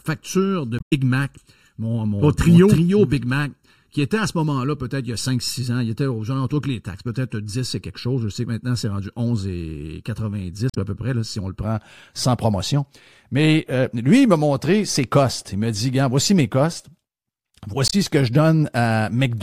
facture de Big Mac, mon, trio. Big Mac, qui était à ce moment-là, peut-être il y a 5-6 ans, il était aux alentours que les taxes, peut-être 10 et quelque chose. Je sais que maintenant, c'est rendu 11,90 ou à peu près, si on le prend sans promotion. Mais euh, lui, il m'a montré ses costes. Il m'a dit, gars, voici mes costes. Voici ce que je donne à McDo.